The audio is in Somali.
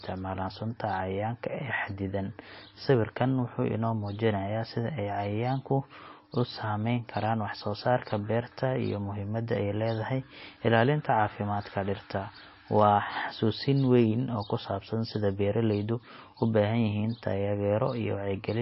isticmaalaan sunta cayayaanka ee xadidan. Sawirkan wuxuu inoo muujinayaa sida ay cayayaanku u saamayn karaan wax-soosaarka beerta iyo muhiimadda ay leedahay ilaalinta caafimaadka dhirta. Waa xasuusin weyn oo ku saabsan sida beeraleydu u baahan yihiin taageero iyo wacyigelin